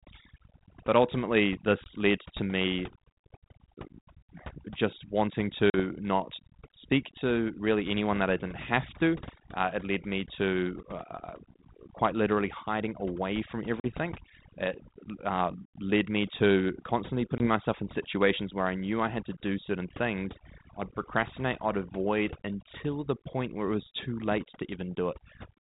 But ultimately, this led to me uh, just wanting to not speak to really anyone that I didn't have to. Uh, it led me to uh, quite literally hiding away from everything. It uh, led me to constantly putting myself in situations where I knew I had to do certain things. I'd procrastinate, I'd avoid until the point where it was too late to even do it.